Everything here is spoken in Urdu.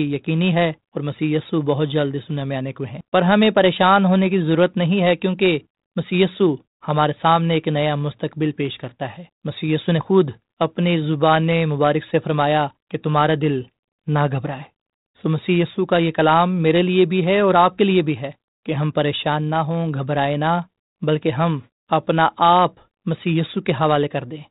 یقینی ہے اور مسی یسو بہت جلد اس دنیا میں آنے کو ہیں پر ہمیں پریشان ہونے کی ضرورت نہیں ہے کیونکہ یسو ہمارے سامنے ایک نیا مستقبل پیش کرتا ہے مسی یسو نے خود اپنی زبان مبارک سے فرمایا کہ تمہارا دل نہ گھبرائے سو یسو کا یہ کلام میرے لیے بھی ہے اور آپ کے لیے بھی ہے کہ ہم پریشان نہ ہوں گھبرائے نہ بلکہ ہم اپنا آپ مسی کے حوالے کر دیں